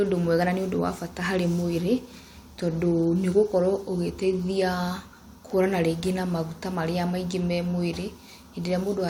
ũndũ mwega na nĩ ũndũ wa bata harĩ mwĩrĩ, tondũ nĩ ũgũkorwo ũgĩteithia kũhũrana rĩngĩ na maguta marĩa maingĩ me mwĩrĩ, hĩndĩ ĩrĩa mũndũ